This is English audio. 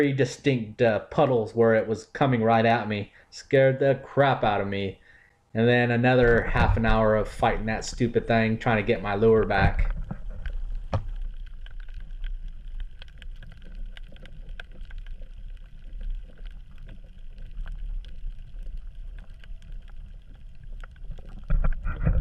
three distinct uh, puddles where it was coming right at me. Scared the crap out of me. And then another half an hour of fighting that stupid thing, trying to get my lure back.